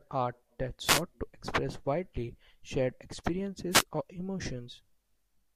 art that sought to express widely shared experiences or emotions.